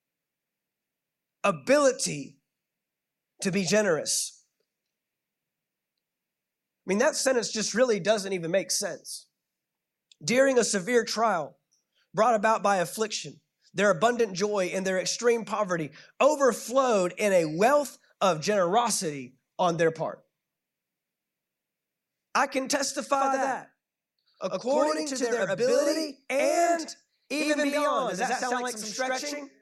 ability to be generous. I mean, that sentence just really doesn't even make sense. During a severe trial brought about by affliction, their abundant joy and their extreme poverty overflowed in a wealth of generosity on their part. I can testify that according to their ability and even beyond. Does that sound like some stretching?